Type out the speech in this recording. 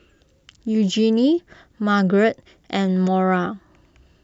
Eugenie Margaret and Maura